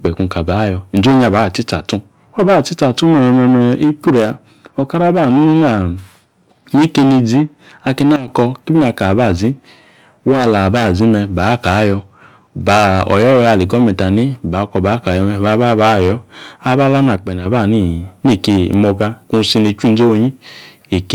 kaba yo̱, inzionyi aba atsitso̱ atsung. Wa ba atsitso atsung me̱me̱me̱ ichwru ya. Okara aba ani na. ki eni zi akeni ako̱ eyen aka aba zi, wa alaaba zi me̱ baka ayo, ba oyoyo ali i government ani ba ko̱ba kayo me aba lana kpe naba ni neka imogo kungsi nechu inzionyi eka